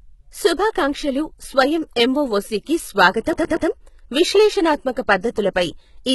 శుభాకాంక్షలు స్వయం ఎంఒఒసికి స్వాగతం, విశ్లేషణాత్మక పద్ధతులపై